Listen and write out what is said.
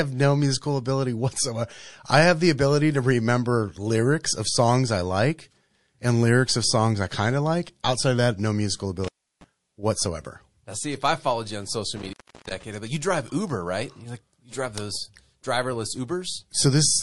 have no musical ability whatsoever. I have the ability to remember lyrics of songs I like and lyrics of songs I kind of like. Outside of that, no musical ability whatsoever. Now, see, if I followed you on social decade, I'd be like, you drive Uber, right? you like, you drive those driverless Ubers? So this